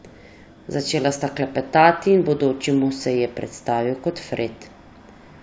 Začela sta klepetati in bodoči mož se ji je predstavil kot Fred.